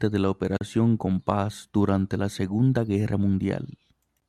de la Operación Compass durante la Segunda Guerra Mundial.